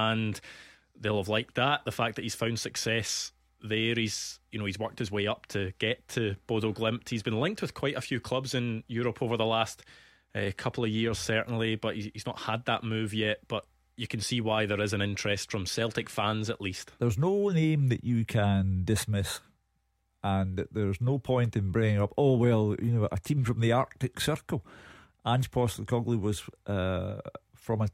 and they'll have liked that. The fact that he's found success there, he's you know he's worked his way up to get to Bodø/Glimt. He's been linked with quite a few clubs in Europe over the last uh, couple of years, certainly, but he's not had that move yet. But you can see why there is an interest from Celtic fans, at least. There's no name that you can dismiss and there's no point in bringing up, oh, well, you know, a team from the Arctic Circle. Ange Postecoglou was uh, from a